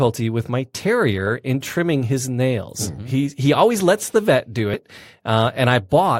with my terrier in trimming his nails. Mm-hmm. He he always lets the vet do it, uh, and I bought